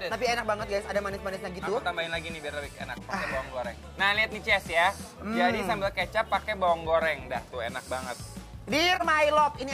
Tapi enak banget guys, ada manis-manisnya gitu. Aku tambahin lagi nih biar lebih enak, pakai ah. bawang goreng. Nah, lihat nih Ces ya. Hmm. Jadi sambal kecap pakai bawang goreng. Dah tuh enak banget. Dear my love, ini